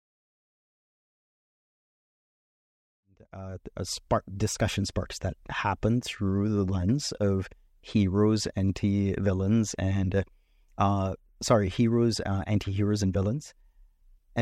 I love the teaching uh, and uh, spark discussion sparks that happen through the lens of heroes, anti villains, and uh, uh, sorry, heroes, uh, anti heroes, and villains. And